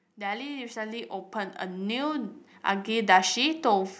Dellie recently opened a new Agedashi Dofu